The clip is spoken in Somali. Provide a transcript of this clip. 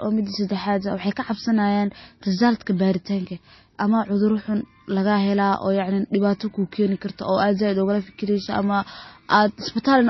oo mida sedexad ah, waxay kacabsanayan risaltka baritanka ama cudura xun laga helaa oo yacni dhibaata kukeeni karto oo ad zaaid ogala fikireso ama ad istibal